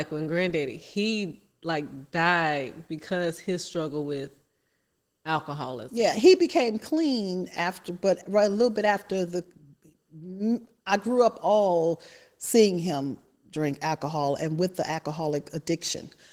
when Granddaddy he like died because his struggle with alcoholism. Yeah, he became clean after, but right a little bit after the. I grew up all seeing him drink alcohol and with the alcoholic addiction,